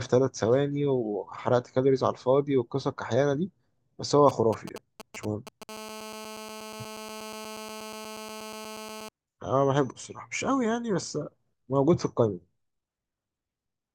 في ثلاث ثواني وحرقت كالوريز على الفاضي والقصه الكحيانه دي بس هو خرافي يعني مش مهم انا بحبه الصراحه مش قوي يعني بس موجود في القائمه